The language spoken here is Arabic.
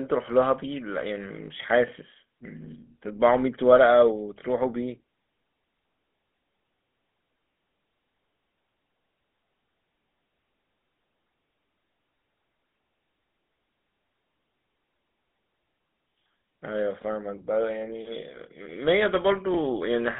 تروح لها بيه لا يعني مش حاسس يعني تطبعوا 100 ورقة وتروحوا بيه ايوه فاهمك بقى يعني 100 ده برضو يعني